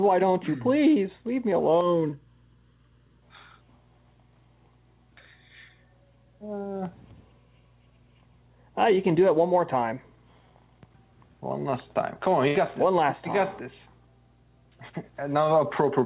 Why don't you please leave me alone? Uh, ah, you can do it one more time. One last time. Come on, you got this. One last time. You got this. Another now proper